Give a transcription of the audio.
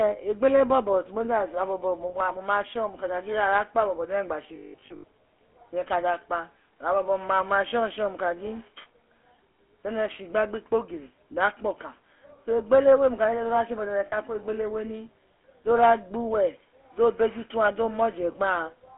egbele bobo ti mo da ura bobo mo ma tsuo mo ka da gin gbr re ra kpa bobo dene gba iste ene ka da kpa in bobo mo ma tson tson mo ka da gin dene tse igbagba ikpegirri re a kp okin so egbele we mo ks gin gbe do a tson ubo tene ka ko egbele we ni do ra gba uwere do bejin to aghan di mu oje gbe aghan